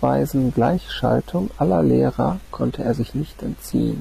Gleichschaltung aller Lehrer konnte er sich nicht entziehen.